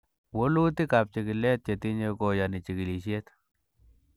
Wolutikab chikilet chetinye ko koyoni chikilisiet.